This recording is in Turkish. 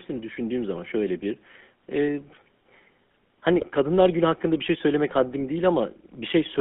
hepsini düşündüğüm zaman şöyle bir e, hani kadınlar günü hakkında bir şey söylemek haddim değil ama bir şey